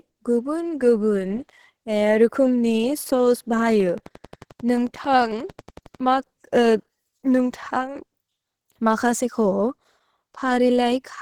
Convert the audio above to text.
गुबुन् गुबुन् रुकुम् नि सोस् बहयु। नुन्ग् थन्ग् मकसिखो परेलैक्